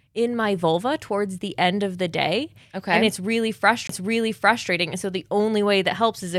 in my vulva towards the end of the day. Okay. And it's really frustrating. And so the only way that helps is